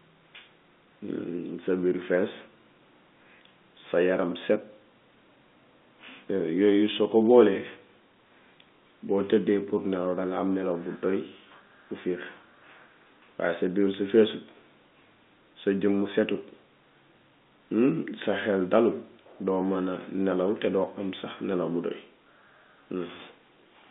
sa biir fees, sa yaram set. Yooyu soo ko boolee, boo tëddee pour nelaw daŋa am nelaw bu doy bu féex. Waaye sa biir bu feesul, sa jëmm setut, sa xel dalut, doo man a nelaw, te doo am sax nelaw bu doy.